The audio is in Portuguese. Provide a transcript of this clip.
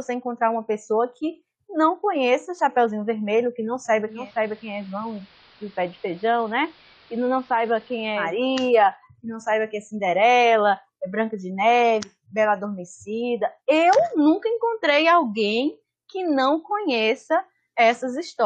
você encontrar uma pessoa que não conheça Chapeuzinho Vermelho, que não saiba quem é João do Pé de Feijão, né? Que não saiba quem é João e Maria, que não saiba quem é Cinderela, é Branca de Neve, Bela Adormecida. Eu nunca encontrei alguém que não conheça essas histórias.